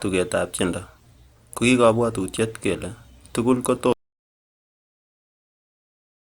tugetab tiendo kokikobwotutiet kele tugul kotom